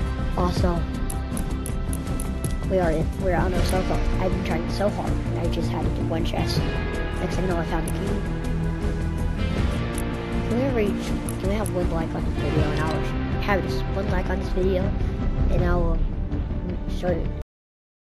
Also, we are in, we're on our cell phone. I've been trying so hard. I just had to do one chest. Next thing I know, I found the key. Can we reach? Can we have one like on this video? And I'll have this one like on this video, and I'll show you locations.